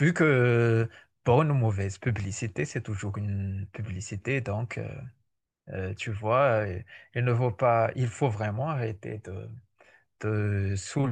Vu que bonne ou mauvaise publicité, c'est toujours une publicité, donc euh, euh, tu vois, euh, il ne faut pas, il faut vraiment arrêter de, de